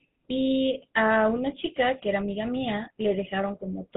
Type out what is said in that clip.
y a una chica que era amiga mía le dejaron como